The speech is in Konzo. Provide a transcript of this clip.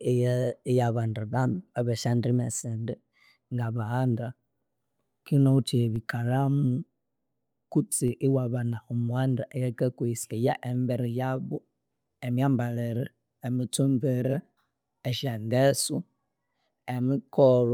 eya- eyabandi bandu abesyandimi sindi ngabaghanda kinawithe erikalhamu kutsi iwabana omughanda ayakakwesaya embera yabu emyambalhire emitsumbire esyangeso, emikoro